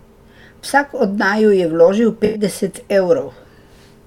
Vsak od naju je vložil petdeset evrov.